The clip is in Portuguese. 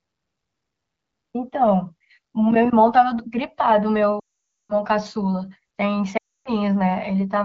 Então, o meu irmão tava do- gripado, o meu, caçula. Tem seis aninhos, né? Ele tava